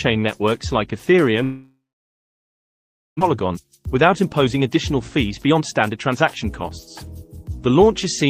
networks like Ethereum, Polygon, without imposing additional fees beyond standard transaction costs. The launch is seen